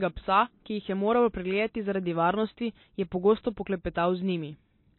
psa, ki jih je moral pregledati zaradi varnosti, je pogosto poklepetal z njimi.